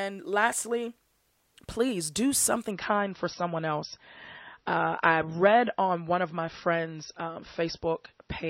then lastly, please do something kind for someone else. Uh, I read on one of my friends' um, Facebook